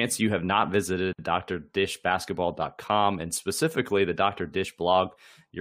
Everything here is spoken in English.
you have not visited drdishbasketball.com and specifically the Dr. Dish blog, you're